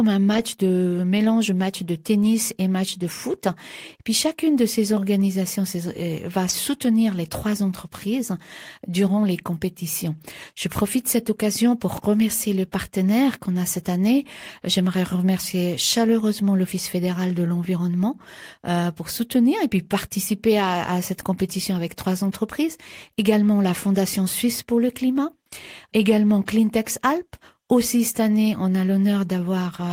un match de mélange, match de tennis et match de foot. Puis chacune de ces organisations euh, va soutenir les trois entreprises durant les compétitions. Je profite de cette occasion pour remercier le partenaire qu'on a cette année. J'aimerais remercier chaleureusement l'Office fédéral de l'environnement euh, pour soutenir et puis participer à, cette compétition avec trois entreprises. Également la Fondation suisse pour le climat également CleanTex Alpes aussi cette année, on a l'honneur d'avoir euh,